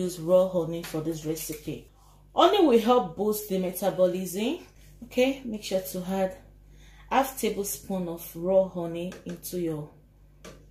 use raw honey for this recipe. Honey will help boost the metabolism okay make sure to add half tablespoon of raw honey into your